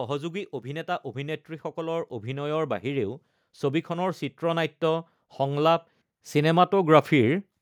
সহযোগী অভিনেতা-অভিনেত্ৰীসকলৰ অভিনয়ৰ বাহিৰেও ছবিখনৰ চিত্ৰনাট্য, সংলাপ, চিনেমাটোগ্ৰাফীৰ